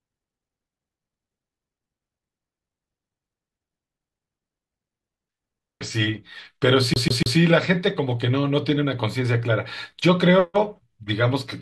Sí, pero sí, la gente como que no, no tiene una conciencia clara. Yo creo, digamos que